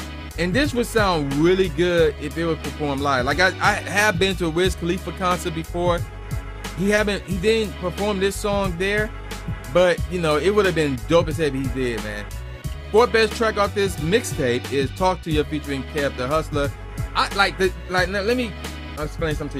And this would sound really good if it was performed live. Like I, I have been to a Wiz Khalifa concert before. He haven't he didn't perform this song there, but you know, it would have been dope as if he did, man. Fourth best track off this mixtape is Talk to You featuring Kev the Hustler. I like the like let me explain something to